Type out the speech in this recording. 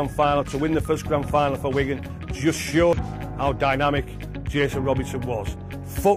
final to win the first grand final for Wigan just showed how dynamic Jason Robinson was.